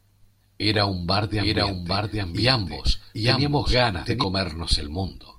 Era un bar de ambiente y ambos teníamos ganas de comernos el mundo.